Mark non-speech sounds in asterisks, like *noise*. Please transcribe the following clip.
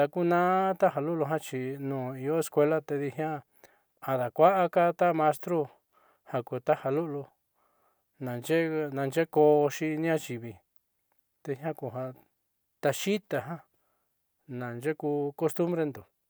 tanaá taja lulujan chí no ihó escuela tedii jian arakua taka mastró jakuta jalulu nayee, neyee koxhi ñaxhi teka kuu jan taxhitá já nayuku cost *hesitation* bre ndó.